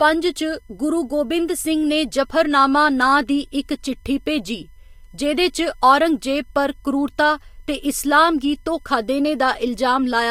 पंज च, गुरु गोबिंद सिंह ने जफरनामा नांऽ दी इक चिट्ठी भेजी, जेह्‌‌‌दे च औरंगजेब पर क्रूरता ते इस्लाम गी धोखा देने दा इलजाम लाया